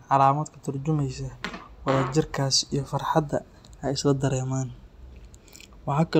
calaamad ka tarjumeysa wada jirkaas iyo farxadda ay isla dareemaan. Waxa kale